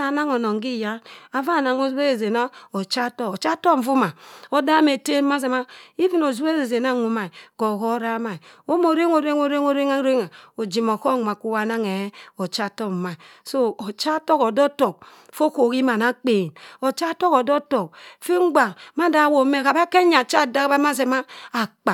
anang onong hyna, anang otubhe sesena ochatok, ochatok nwoma odamẹ etem man si si ma even otubhesesena nwoma hoghorama e. Di mo rengha orengha orangha orengha ojima oghọm nwa kw’ iwa ananghe ochatọk ma e. So ochatok ọde otok ffo ghohi mana akpen. ochatok ode otok fin mgba awop meh ghabe aki enya cho ndabha ma se ma akpa.